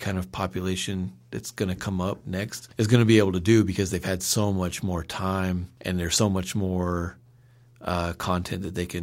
kind of population that's going to come up next is going to be able to do because they've had so much more time and there's so much more uh, content that they can